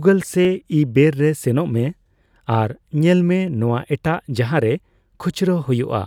Google ᱥᱮ ᱤᱼᱵᱮᱹᱨ ᱨᱮ ᱥᱮᱱᱚᱜ ᱢᱮ ᱟᱨ ᱧᱮᱞ ᱢᱮ ᱱᱚᱣᱟ ᱮᱴᱟᱜ ᱡᱟᱦᱟᱸᱨᱮ ᱠᱷᱩᱪᱨᱟᱹ ᱦᱳᱭᱳᱜᱼᱟ